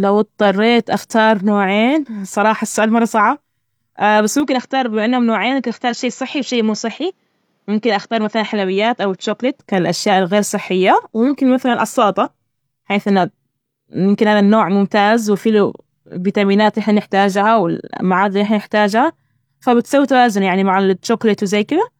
لو اضطريت أختار نوعين صراحة السؤال مرة صعب، بس ممكن أختار بما أنهم نوعين ممكن أختار شيء صحي وشي مو صحي، ممكن أختار مثلا حلويات أو تشوكلت كالأشياء الغير صحية، وممكن مثل اساطة، حيث أن يمكن هذا النوع ممتاز، وفي له فيتامينات ال نحنا نحتاجها، والمعادن اللي إحنا نحتاجها فبتسوي توازن يعني مع التشوكليت وزي كده